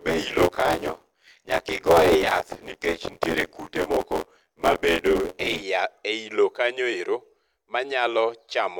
be iyi lo kanyo nyaka igoe yath nikech nitiere kute moko mabedo eyi lo kanyo ero manyalo